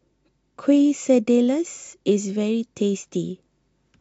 Quesadillas is very tasty